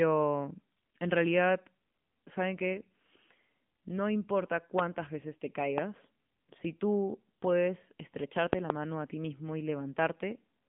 Pero en realidad, ¿saben qué? No importa cuántas veces te caigas, si tú puedes estrecharte la mano a ti mismo y levantarte,